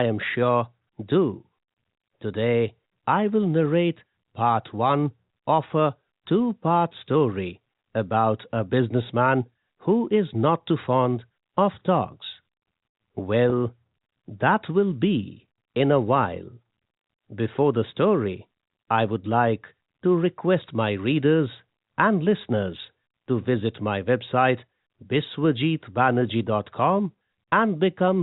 am sure, do. Today, I will narrate part one of a two part story about a businessman who is not too fond of dogs. Well, that will be in a while. Before the story, I would like to request my readers and listeners to visit my website biswajitbanerjee.com and become